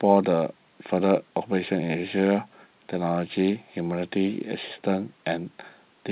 further cooperation in Technology assistance and